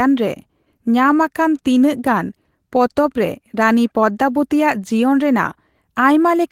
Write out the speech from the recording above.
ᱨᱮ ᱧᱟᱢᱟᱠᱟᱱ ᱛᱤᱱᱟᱹᱜ ᱜᱟᱱ ᱯᱚᱛᱚᱵ ᱨᱮ ᱨᱟᱱᱤ ᱯᱚᱫᱢᱟᱵᱚᱛᱤᱭᱟ ᱡᱤᱭᱚᱱ ᱨᱮᱱᱟᱜ ᱟᱭᱢᱟ